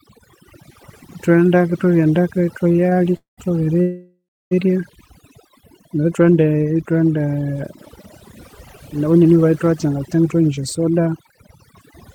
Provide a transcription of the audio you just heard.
ithwendeka, thwabiriyendeka, ithwayalya, thwabirirya, neryo ithwaghenda, ithwaghenda nabanywani bayi ithwayatsanga tsanga, ithwayanywa esyasoda